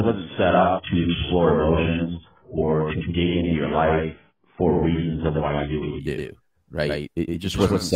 wasn't set up to explore emotions or to dig into your life for reasons of why you do what you do, right? It, it just wasn't set